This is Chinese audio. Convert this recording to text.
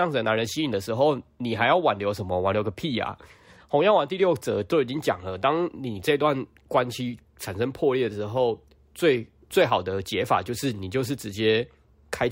样子的男人吸引的时候，你还要挽留什么？挽留个屁啊！《红药丸》第六则都已经讲了，当你这段关系产生破裂的时候，最最好的解法就是你就是直接开